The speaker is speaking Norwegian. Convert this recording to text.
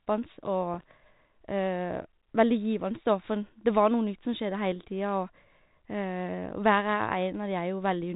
og veldig givende, da, for en det var noe nytt som skjedde heile tida, og og hver og en av de er jo veldig